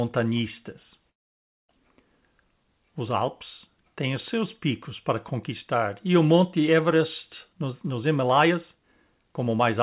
montanhistas. Os Alpes têm os seus picos para conquistar e o Monte Everest nos, nos Himalaias como o mais